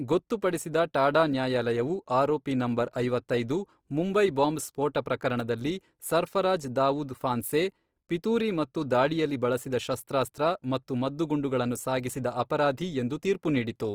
ಗೊತ್ತುಪಡಿಸಿದ ಟಾಡಾ ನ್ಯಾಯಾಲಯವು ಆರೋಪಿ ನಂಬರ್ ಐವತ್ತೈದು, ಮುಂಬೈ ಬಾಂಬ್ ಸ್ಫೋಟ ಪ್ರಕರಣದಲ್ಲಿ ಸರ್ಫರಾಜ್ ದಾವೂದ್ ಫಾನ್ಸೆ, ಪಿತೂರಿ ಮತ್ತು ದಾಳಿಯಲ್ಲಿ ಬಳಸಿದ ಶಸ್ತ್ರಾಸ್ತ್ರ ಮತ್ತು ಮದ್ದುಗುಂಡುಗಳನ್ನು ಸಾಗಿಸಿದ ಅಪರಾಧಿ ಎಂದು ತೀರ್ಪು ನೀಡಿತು.